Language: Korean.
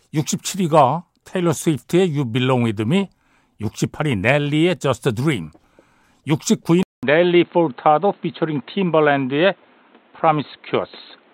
67위가 테일러 스위프트의 You Belong With Me 68위 넬리의 Just a Dream 69위는 넬리 폴타도 피처링 팀벌랜드의 Promiscuous